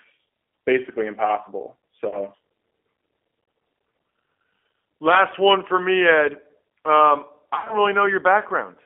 that's basically impossible. So, last one for me, Ed. Um, I don't really know your background.